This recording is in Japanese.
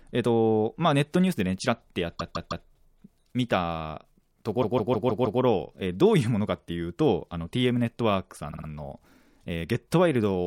えっ、とまあネットニュースでねちらってや見たところ、えどういうものかっていうとあの TM ネットワークさんの「えー、ゲットワイルド